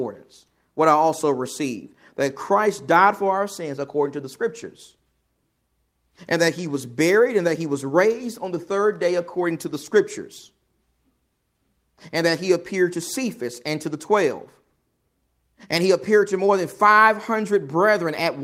importance, what I also received that Christ died for our sins according to the scriptures, and that he was buried, and that he was raised on the third day according to the scriptures, and that he appeared to Cephas and to the twelve. And he appeared to more than 500 brethren at